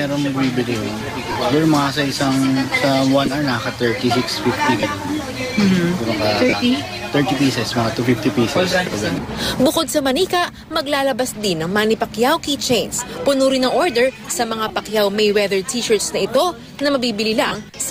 merong magbibili. Siguro mga sa isang, sa one hour, naka 36.50 ganun. Mm-hmm. 30? 30 pieces, mga 250 pieces. Bukod sa manika, maglalabas din ng Manny Pacquiao keychains. Puno rin ang order sa mga Pacquiao Mayweather t-shirts na ito na mabibili lang sa